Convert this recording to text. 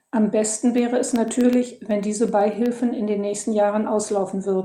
Am besten wäre es natürlich, wenn diese Beihilfen in den nächsten Jahren auslaufen